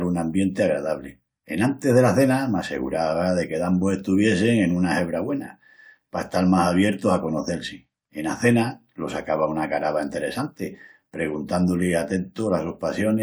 un ambienti agradabli. Enantis dela cena, m'assegurava de que dambus estuviessin en una hebra güena, pa estal más abiertus a conocel-si. Ena cena, los sacava una carava enteressanti, preguntándu-lis a tentu las sus passionis